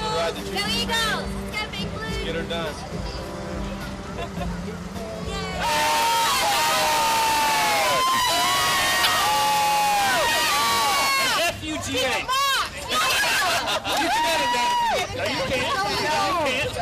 to ride the Go Eagles. Get big blue. Let's get her done.